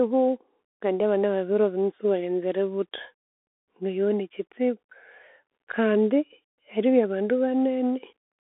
ekihugho kandi abaana bebiiro biino sibalyanza eributha neryo nikitsibu. Kandi eribya abandu banene